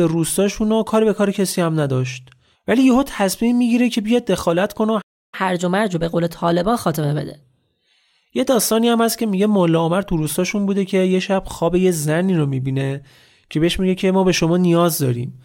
روستاشون و کاری به کار کسی هم نداشت ولی یهو تصمیم میگیره که بیاد دخالت کنه و هرج و مرج رو به قول طالبان خاتمه بده یه داستانی هم هست که میگه ملا عمر تو روستاشون بوده که یه شب خواب یه زنی رو میبینه که بهش میگه که ما به شما نیاز داریم